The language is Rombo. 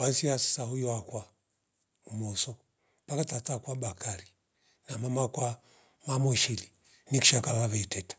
Waasia sahuyu waka mumwoso paka tata kwaba kari na mama kwa mamushili nikshaka wave teta